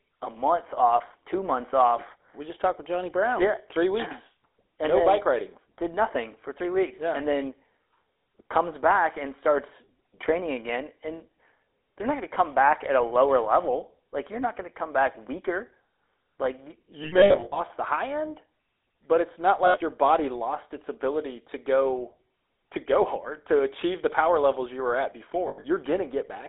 a month off, two months off. We just talked with Johnny Brown. Yeah, three weeks. and no bike riding. Did nothing for three weeks, yeah. and then comes back and starts training again. And they're not going to come back at a lower level. Like you're not going to come back weaker. Like you may have lost the high end, but it's not like your body lost its ability to go to go hard to achieve the power levels you were at before. You're going to get back